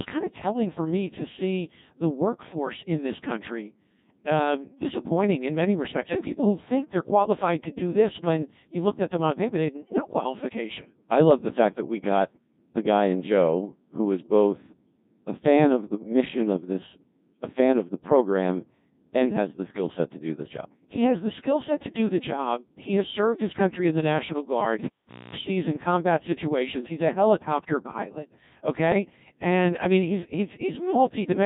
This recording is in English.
kind of telling for me to see the workforce in this country uh, disappointing in many respects. And people who think they're qualified to do this when you looked at them on paper, they had no qualification. I love the fact that we got a guy in Joe who is both a fan of the mission of this, a fan of the program, and has the skill set to do this job. He has the skill set to do the job. He has served his country in the National Guard. He's overseas in combat situations. He's a helicopter pilot, okay? And I mean, he's he's he's multidimensional.